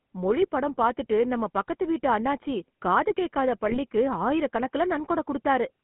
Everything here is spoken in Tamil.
மொழி படம் பாத்துட்டு நம்ம பக்கத்துக்கு வீட்டு அண்ணாச்சி காத்து கேக்காத பள்ளிக்கு ஆயிரக்கணக்குல நன்கொடை கொடுத்தார்.